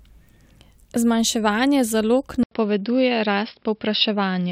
Zmanjševanje zalog napoveduje rast povpraševanja.